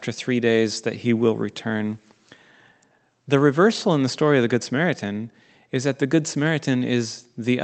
three days that he will return. The reversal in the story of the Good Samaritan is that the Good Samaritan is the